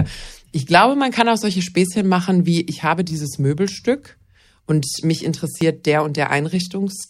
Ich glaube, man kann auch solche Späßchen machen wie, ich habe dieses Möbelstück und mich interessiert der und der Einrichtungsstil.